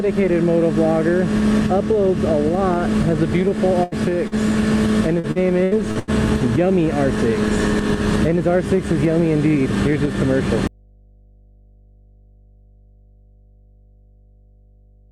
dedicated motovlogger, uploads a lot, has a beautiful R6, and his name is Yummy R6. And his R6 is yummy indeed. Here's his commercial.